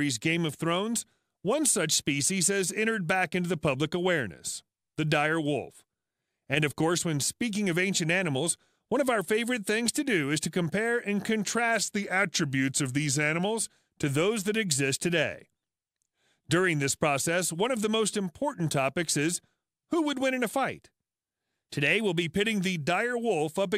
Game of Thrones, one such species has entered back into the public awareness the dire wolf. And of course, when speaking of ancient animals, one of our favorite things to do is to compare and contrast the attributes of these animals to those that exist today. During this process, one of the most important topics is who would win in a fight? Today, we'll be pitting the dire wolf up